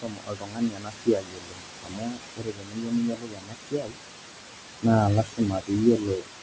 oltungani ena siaai oleng, amuu ore teniyeu niyiolou ena siaai, naa lasima piiyiolo